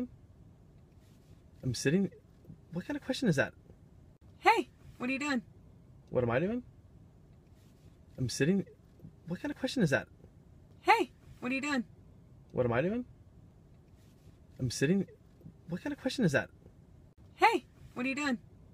I'm sitting. What kind of question is that? Hey, what are you doing? What am I doing? I'm sitting. What kind of question is that? Hey, what are you doing? What am I doing? I'm sitting. What kind of question is that? Hey, what are you doing?